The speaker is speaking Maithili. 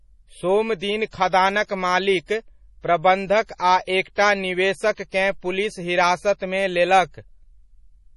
सोम दिन खदानक मालिक, प्रबन्धक आ एकटा निवेशककेँ पुलिस हिरासतमे लेलक।